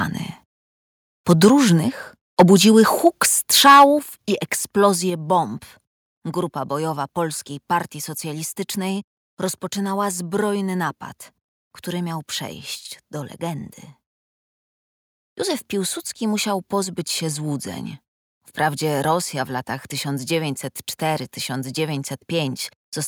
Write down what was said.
Podróżnych obudziły huk strzałów i eksplozje bomb. Grupa bojowa Polskiej Partii Socjalistycznej rozpoczynała zbrojny napad, który miał przejść do legendy. Józef Piłsudski musiał pozbyć się złudzeń. Wprawdzie Rosja w latach 1904-1905